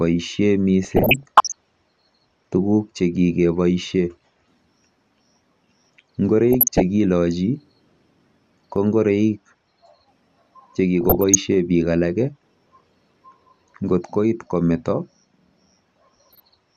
keboisie mising tuguk chekikeboisie. Ngoroik chekilochi ko ngoroik chekikoboisie bik alake ngot kometo